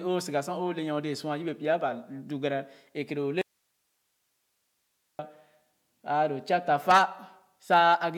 o siga sor o le nyordɛɛ sua yebe pya ba lu dugara é kere o le gara ba ana dōō chatter fa sa áá aghe